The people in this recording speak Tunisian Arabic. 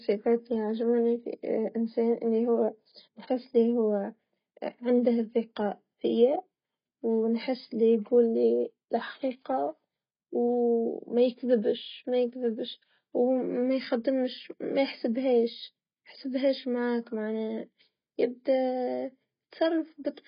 الصفات ليعجبوني في إنسان أني هو نحس لي هو عنده الثقه فيا و نحس ليقولي الحقيقه و ميكذبش، ميكذبش و ميخادمش ما يحسبهاش، ما يحسبهاش معاك معناها يبدا يتصرف